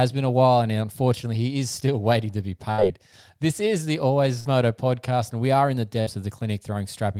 has been a while, and unfortunately, he is still waiting to be paid. This is the Always Moto podcast, and we are in the depths of the clinic throwing strapping